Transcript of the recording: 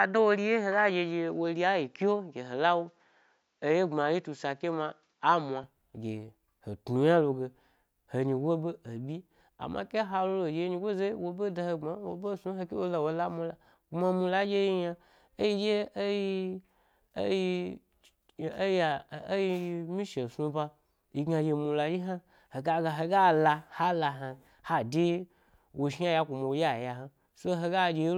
dna wori ye hega ɗye ɗye, woriayi-kyo-ɗye he la wo eye gbmaritu sake ma amma gye, he, tnu ya lo ge he nyigo be e ɓyi amna ke ha lo-lo ɗye nyigo ye wo ɓe da he gbman, wo ɓe snu he n he ke lo la wo la mula kuma mula ndye yi yna, eyi ɗyi ɗye eyi eyi, eyi-eyi mishe snuba yigna ɗye mula dye hna hegala hala hna ha de wo shna ya kuna wo ɗye a yahen, so hega dye